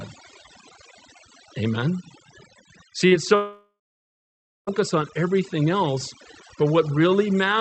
Amen. See, it's so focus on everything else, but what really